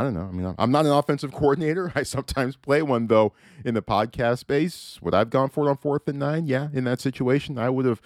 don't know. I mean, I'm not an offensive coordinator. I sometimes play one, though, in the podcast space. Would I have gone for it on fourth and nine? Yeah, in that situation, I would have